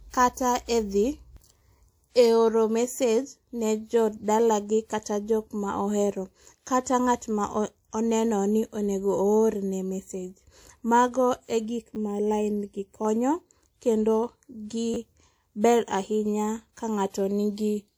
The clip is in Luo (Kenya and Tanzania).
kata e oro message ne jodalagi kata jok ma ohere, kata ng'at ma oneno ni onego oorne message. Mago e gik ma line gi konyo kendo gi ber ahinya ka ng'ato nigi